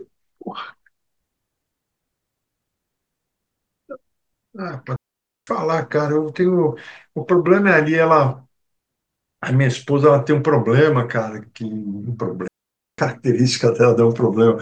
Ah, rapaz, falar, cara, eu tenho... O problema é ali, ela... A minha esposa, ela tem um problema, cara, que um problema, característica dela, dá um problema,